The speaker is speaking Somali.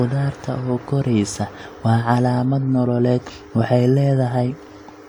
Khudaarta oo koraysa waa calaamad nololeed waxay leedahay